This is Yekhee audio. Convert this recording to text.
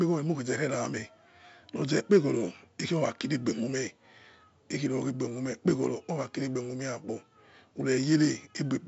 ikpogorona emukheze rerameh roze ikpegoro ikho ra kire egbe mumeh ikhi ror khe egbe mumeh ikpegoro ora kire egbemumeh agbor ureyere egbegbe